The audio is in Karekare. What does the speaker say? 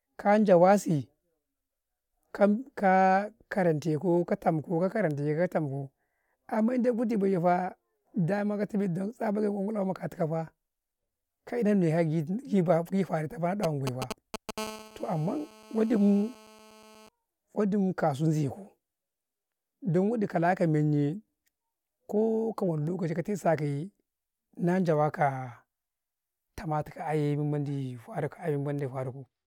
kan jawasi kan ka kare tan ka katanku, ka kare tanka ka tanku amma indai kutu bay yee faa, daman ka tame dan tsaban yan'wuna ma katu kafaa, kai naina bay faa, toh amman wa ɗi muu, waɗi kasa zaiku, dan wa ɗi kalaka men yee ko ka ka men yee kajasa sakaye nan jawa kaa tamatuka aye men men ɗi farikaa, aye men men ɗi fari kau.